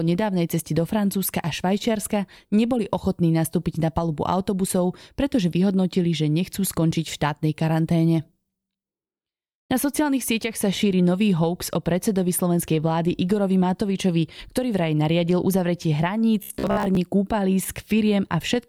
nedávnej ceste do Francúzska a Švajčiarska neboli ochotní nastúpiť na palubu autobusov, pretože vyhodnotili, že nechcú skončiť v štátnej karanténe. Na sociálnych sieťach sa šíri nový hoax o predsedovi slovenskej vlády Igorovi Matovičovi, ktorý vraj nariadil uzavretie hraníc, továrni, kúpalísk, firiem a všetkého